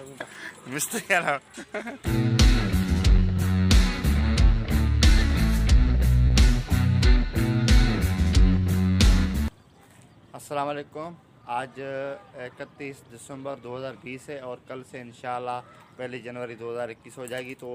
करूँगा मिस्त्री का नाम वालेकुम आज इकतीस दिसंबर 2020 है और कल से इन पहली जनवरी 2021 हो जाएगी तो